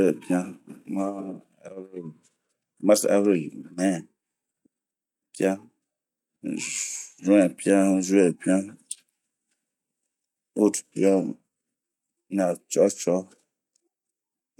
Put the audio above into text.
,feŋiriyepian ,maa aŋril, marisi, aŋirili, mɛɛian ,zuɛnpian, zueepian ,utipoan nɛ a cɔcɔ,